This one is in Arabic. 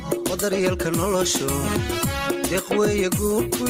daryeelka nolosho deeq weeye guurkuya